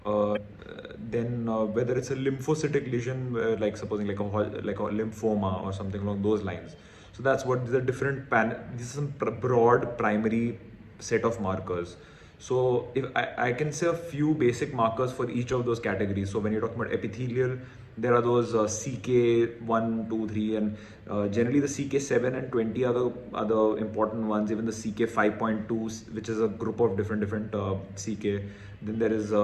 uh, then uh, whether it's a lymphocytic lesion like supposing like a like a lymphoma or something along those lines so that's what these are different pan. This is some broad primary set of markers. So if I, I can say a few basic markers for each of those categories. So when you're talking about epithelial, there are those uh, CK1, 2, 3, and uh, generally the CK7 and 20 are the, are the important ones. Even the CK5.2, which is a group of different different uh, CK. Then there is